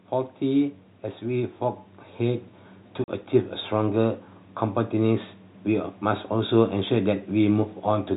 fourth as we forge ahead to achieve a stronger competitiveness we must also ensure that we move on